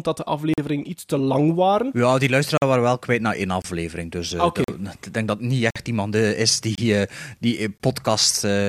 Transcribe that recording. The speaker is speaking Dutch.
dat de afleveringen iets te lang waren. Ja, die luisteraar waren wel kwijt na één aflevering. Dus eh, ik denk dat het niet echt iemand eh, is die, uh, die podcastkennis